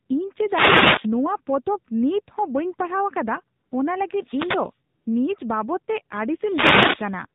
ᱤᱧ ᱪᱮᱫᱟᱜ ᱱᱚᱣᱟ ᱯᱚᱛᱚᱵ ᱱᱤᱛ ᱦᱚᱸ ᱵᱟᱹᱧ ᱯᱟᱲᱦᱟᱣ ᱟᱠᱟᱫᱟ ᱚᱱᱟ ᱞᱟᱹᱜᱤᱫ ᱤᱧ ᱫᱚ ᱱᱤᱡ ᱵᱟᱵᱚᱫᱛᱮ ᱟᱹᱲᱤᱥᱤᱧ ᱵᱩᱡᱷᱮᱫ ᱠᱟᱱᱟ ᱾